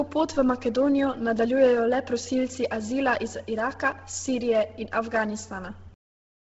pot v Makedonijo nadaljujejo le prosilci azila iz Iraka, Sirije in Afganistana.